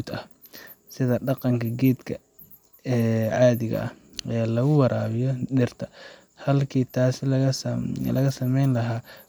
ah sii daqanka gedka caadhiga eh laguwarabiyo dirta halki tasi lagasameyni lahaay,